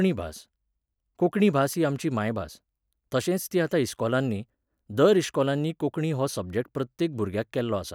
भास. कोंकणी भास ही आमची मायभास. तशेंच ती आतां इश्कोलांनी, दर इश्कोलांनी कोंकणी हो सबजॅक्ट प्रत्येक भुरग्याक केल्लो आसा